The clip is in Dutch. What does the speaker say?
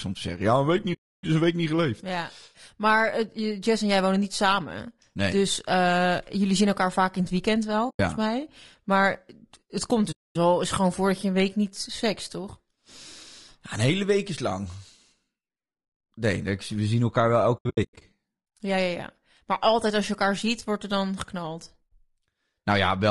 om te zeggen... ja, een week niet dus een week niet geleefd. Ja, maar uh, Jess en jij wonen niet samen. Nee. Dus eh, jullie zien elkaar vaak in het weekend wel, ja. volgens mij. Maar het komt dus wel... is gewoon voor dat je een week niet seks, toch? Ja, een hele week is lang. Nee, we zien elkaar wel elke week. Ja, ja, ja. Maar altijd als je elkaar ziet, wordt er dan geknald. Nou ja, wel